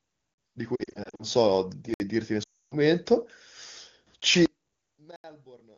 di cui eh, non so di- dirti nessun monumento. C. Melbourne,